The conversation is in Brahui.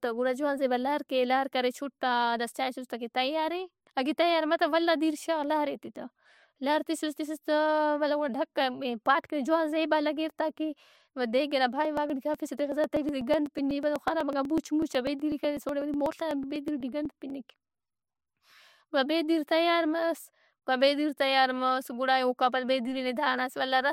تہ۔ گُڑا جوان زیبا لہر کے۔ لہر کرے چُھٹا۔ داسا چائسُس تہ کہ تیار اے۔ اگہ تیار متو ولدا دیر شا لہر ایتہِ تہ۔ لہر تِسُس تِسُس تہ ولدا گُڑا ڈھکّہ پاٹ کہ جوان زیبا لگّر تاکہ دیگ ئنا بائے واکٹ کہ ارفِسہ تِخسہ تہٹی تہ گند پِنّہِ۔ مطلب خرابِنگا بُوچ مُوچ آ بیدیری کریس اوڑے وری موڷ آ بیدیر ئٹی گند پِنِّک۔ وا بیدیر تیار مس۔ گُڑا بیدیر تیار مس گڑا اوکا پد بیدیر ئے نے داھنڑاس۔ ولدا